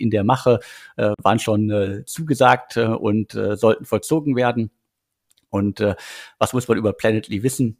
in der Mache, äh, waren schon äh, zugesagt äh, und äh, sollten vollzogen werden. Und äh, was muss man über Planetly wissen?